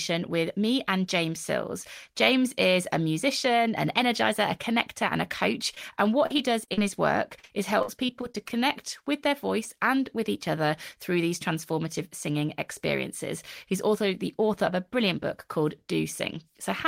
with me and James Sills. James is a musician, an energizer, a connector, and a coach. And what he does in his work is helps people to connect with their voice and with each other through these transformative singing experiences. He's also the author of a brilliant book called Do Sing. So, how